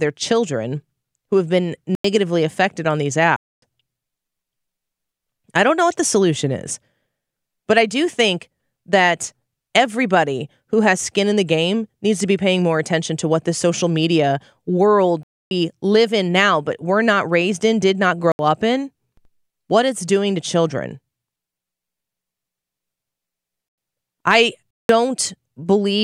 their children who have been negatively affected on these apps. I don't know what the solution is, but I do think that everybody who has skin in the game needs to be paying more attention to what the social media world we live in now, but we're not raised in, did not grow up in, what it's doing to children. I don't believe